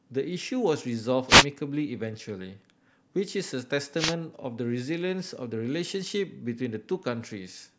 the issue was resolved amicably eventually which is a testament of the resilience of the relationship between the two countries